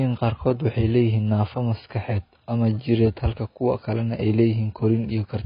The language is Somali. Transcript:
qaarkood waxay leeyihiin naafo maskaxeed ama jireed halka kuwa kalena ay leeyihiin korriin iyo karti